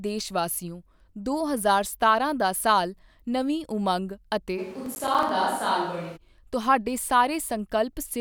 ਦੇਸ਼ ਵਾਸੀਓ, ਦੋ ਹਜ਼ਾਰ ਸਤਾਰਾਂ ਦਾ ਸਾਲ ਨਵੀਂ ਉਮੰਗ ਅਤੇ ਉਤਸ਼ਾਹ ਦਾ ਸਾਲ ਬਣੇ, ਤੁਹਾਡੇ ਸਾਰੇ ਸੰਕਲਪ ਸਿੱਧ